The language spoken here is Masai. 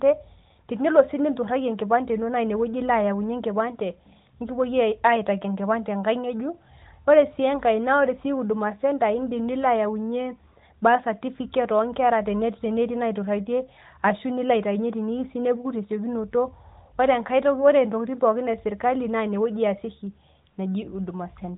tenilo sii ninturrayie enkipande ino naa inewueji ilo ayauny'ie enkipande, nikipuoi aitaki enkae ng'ejuk. Ore sii enkae naa ore sii Huduma center iindim nilo ayauny'ie birth certificate oo nkerra tenetii inaiturraitie, ashu nilo aitayuny'ie teniyieu sii nepuko te esiokinoto, ore intokitin pookin e sirkali naa inewueji eesieki neji Huduma center.